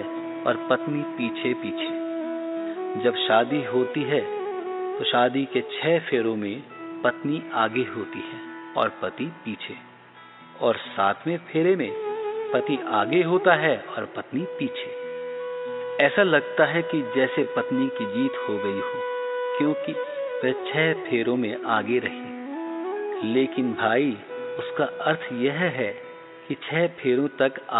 और पत्नी पीछे पीछे जब शादी होती है तो शादी के छह फेरों में पत्नी आगे होती है और पति पीछे और सातवें फेरे में पति आगे होता है और पत्नी पीछे ऐसा लगता है कि जैसे पत्नी की जीत हो गई हो क्योंकि वह छह फेरों में आगे रही लेकिन भाई उसका अर्थ यह है कि छह फेरों तक